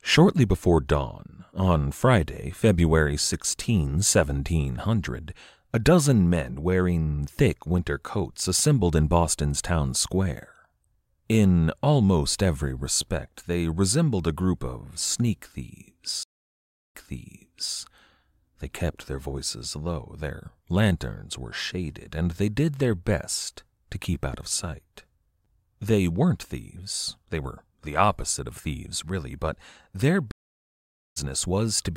Shortly before dawn, on Friday, February 16, 1700, a dozen men wearing thick winter coats assembled in Boston's town square. In almost every respect, they resembled a group of sneak thieves. They kept their voices low, their lanterns were shaded, and they did their best to keep out of sight. They weren't thieves. They were the opposite of thieves, really, but their business was to